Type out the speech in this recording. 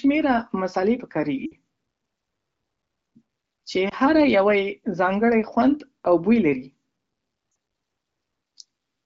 شمیره مصالې پکارېګي چې هرې یوه یی ځانګړې خوند او بوی لری.